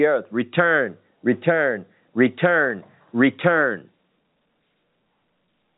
earth return, return, return, return.